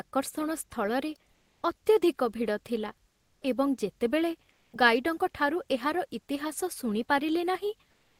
ଆକର୍ଷଣ ସ୍ଥଳରେ ଅତ୍ୟଧିକ ଭିଡ଼ ଥିଲା, ଏବଂ ଯେତେବେଳେ ଗାଇଡ୍‌ଙ୍କଠାରୁ ଏହାର ଇତିହାସ ଶୁଣି ପାରିଲି ନାହିଁ,